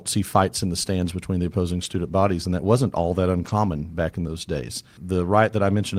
see fights in the stands between the opposing student bodies, and that wasn't all that uncommon back in those days. The riot that I mentioned